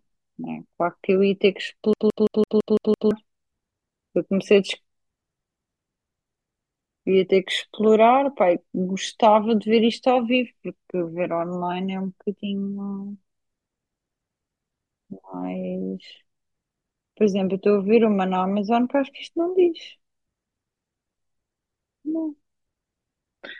né? Claro que eu ia ter que explorar. Eu comecei a des- ia ter que explorar, pai, gostava de ver isto ao vivo, porque ver online é um bocadinho mais. Por exemplo, eu estou a ver uma na Amazon que eu acho que isto não diz. Não.